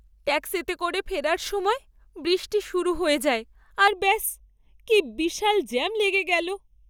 ট্যাক্সিতে করে ফেরার সময় বৃষ্টি শুরু হয়ে যায় আর ব্যাস, কী বিশাল জ্যাম লেগে গেলো।